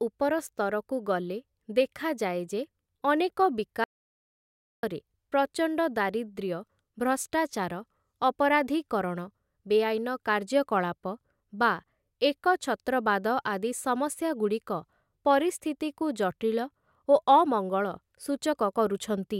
ଉପରସ୍ତରକୁ ଗଲେ ଦେଖାଯାଏ ଯେ ଅନେକ ବିକାଶଶୀଳ ଦେଶରେ ପ୍ରଚଣ୍ଡ ଦାରିଦ୍ର୍ୟ ଭ୍ରଷ୍ଟାଚାର ଅପରାଧୀକରଣ ବେଆଇନ କାର୍ଯ୍ୟକଳାପ ବା ଏକଛତ୍ରବାଦ ଆଦି ସମସ୍ୟାଗୁଡ଼ିକ ପରିସ୍ଥିତିକୁ ଜଟିଳ ଓ ଅମଙ୍ଗଳ ସୂଚକ କରୁଛନ୍ତି ।